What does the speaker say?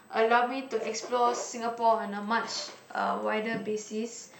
allow me to explore Singapore in a much a wider basis